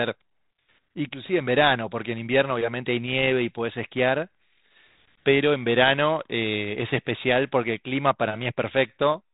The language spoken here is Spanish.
Inclusive en verano, porque en invierno obviamente hay nieve y puedes esquiar, pero en verano eh, es especial porque el clima para mí es perfecto,